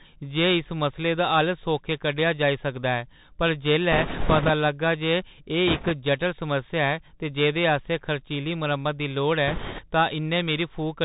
जे इस मसले दा हल्ल सौखे कड्ढेआ जाई सकदा ऐ पर जेल्लै पता लग्गा जे एह् इक जटल समस्या ऐ ते जेह्दे आस्तै खर्चीली मरम्मता दी लोड़ ऐ तां इ'न्नै मेरी फूक